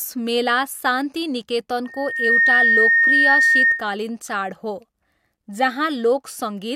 मेला शान्तिनिकेतनको एउटा लोकप्रिय शीतकालीन चाड हो, जहाँ लोक सङ्गीत,